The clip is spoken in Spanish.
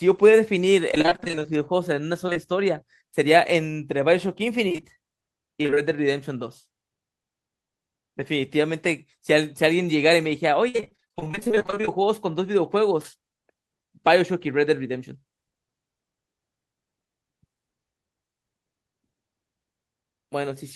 yo pudiera definir el arte de los videojuegos en una sola historia, sería entre Bioshock Infinite y Red Dead Redemption dos Definitivamente, si, al- si alguien llegara y me dijera, oye, convénceme de jugar videojuegos con dos videojuegos, Bioshock y Red Dead Redemption. Bueno, sí es